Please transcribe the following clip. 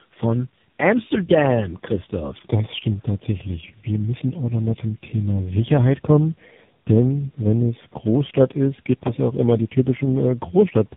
von Amsterdam, Christoph. Das stimmt tatsächlich. Wir müssen auch nochmal zum Thema Sicherheit kommen. Denn wenn es Großstadt ist, gibt es auch immer die typischen äh, Großstadtprobleme.